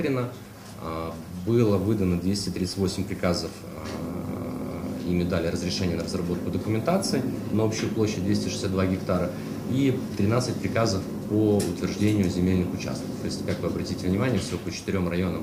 а, было выдано 238 приказов а, и дали разрешения на разработку документации на общую площадь 262 гектара и 13 приказов по утверждению земельных участков. То есть, как вы обратите внимание, все по четырем районам